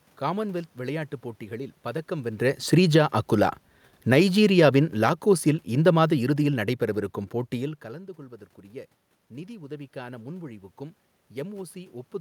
Commonwealth விளையாட்டுப் போட்டிகளில் பதக்கம் வென்ற ஸ்ரீஜா அகுலா, நைஜீரியாவின் லாகோசில் இந்த மாத இறுதியில் நடைபெறவிருக்கும் போட்டியில் கலந்து கொள்வதற்குரிய நிதி உதவிக்கான முன்மொழிவுக்கும் எம்ஓசி ஒப்புதல்